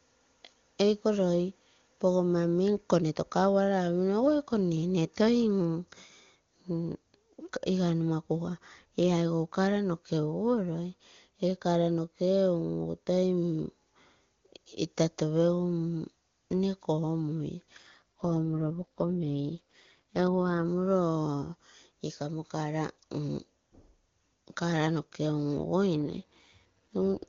eiko loi pogoma min kone tokaguare apomino ogoi kone nnetoi nga nomakuge ee aigou car noke ugu otoi ee ungu toi itatopegu nne komui, komuroo pokoo mei aga amuroo oh ikamo kara noke un uguine